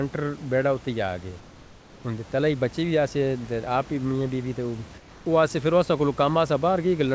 لنٹر بیٹا اتھے جا آگئے ہیں، ان دے تلے بچے بھی آسے، آپ بھی میہ بیوی تھے، وہ آسے پھر اوسہ کو کام آیا۔ سابار گئی کہ